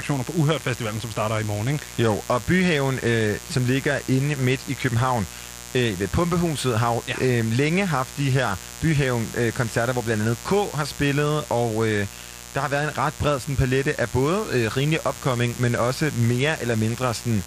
restriktioner på Uhørt-festivalen, som starter i morgen. Ikke? Jo, og Byhaven, øh, som ligger inde midt i København, øh, ved Pumpehuset har jo ja. øh, længe haft de her Byhaven-koncerter, øh, hvor blandt andet K har spillet, og... Øh, der har været en ret bred sådan, palette af både øh, rimelig opkomming, men også mere eller mindre sådan,